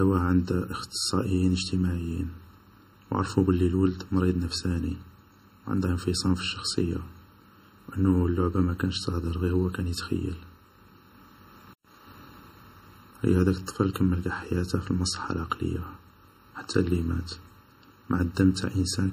داوه عن اختصائيين اجتماعيين و عرفو بلي الولد مريض نفساني ، و عنده انفصام في الشخصية ، و انو اللعبة مكانتش تهدر ، غي هو كان يتخيل ، ايا هداك الطفل كمل قاع حياته في المصحة العقلية ، حتى اللي مات مع الدنب تاع انسان